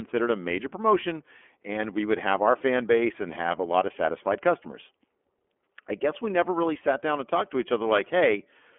considered a major promotion and we would have our fan base and have a lot of satisfied customers. I guess we never really sat down and talked to each other like, hey,